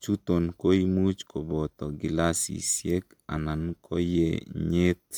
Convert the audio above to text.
chuton koimuch koboto gilasisiek anan koyenyet